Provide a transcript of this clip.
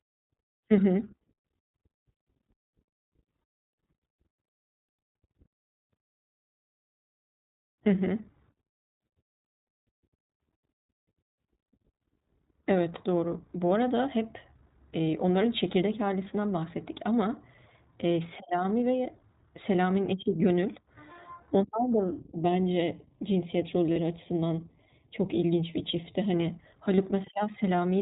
Hı hı. Hı hı. Evet doğru. Bu arada hep e, onların çekirdek ailesinden bahsettik ama e, Selami ve Selami'nin eşi Gönül Onlar da bence cinsiyet rolleri açısından çok ilginç bir çiftti. Hani Haluk mesela Selami'yi